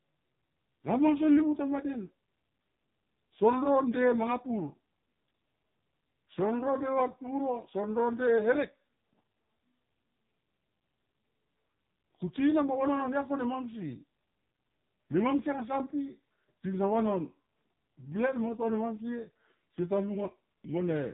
gavman son livu tam ba den son ro nde manga pur son ro nde varpulo son ro nde herek. Kuti na mo vanom au nia ko ne mamsie. Ne mamsie nga son pi, tison vanom ble mo to ne mamsie se ta lunga mo ne